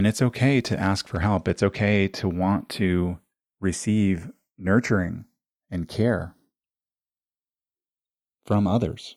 it's okay to ask for help. It's okay to want to receive nurturing and care from others.